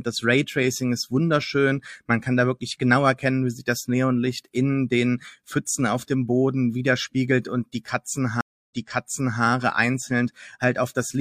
das Raytracing ist wunderschön. Man kann da wirklich genau erkennen, wie sich das Neonlicht in den Pfützen auf dem Boden widerspiegelt und die Katzenhaare einzeln halt auf das